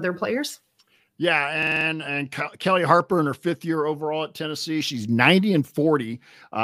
their players? Yeah, and and Kellie Harper in her fifth year overall at Tennessee, she's 90 and 40